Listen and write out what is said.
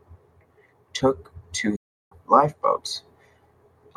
took to lifeboats,